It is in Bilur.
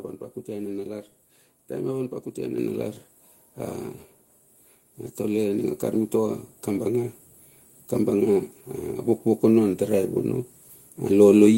avan pa kuti a nanalar taem a van pa kuti ananalar. Taem a van pa kuti ananalar, a tole aninga kar mitua kambanga awokwok ono adraep ono a loloi